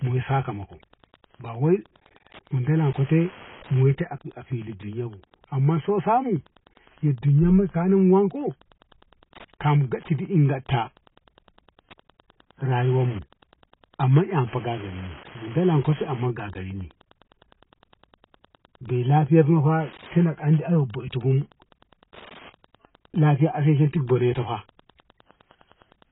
muyi sakamako bawai mu dalan ko tai muyye ta a fili duniya bu amman so samu yo duniya kanan wamko kamu gattadi inganta rayuwa mu amma eh fa gagarinni mu dalanka se amma gagarin ni be lafiya tina fa tina eh bete hum lafiyya a sheshe nen ti benente fa.